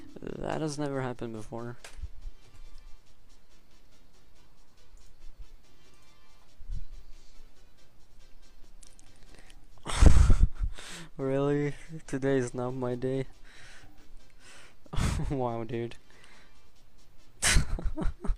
That has never happened before. really? Today is not my day. wow, dude.